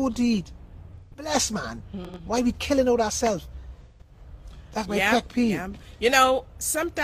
to eat. Be blessed, man. Mm. Why we killing out ourselves? That's my yep, pet peeve. Yep. You know, sometimes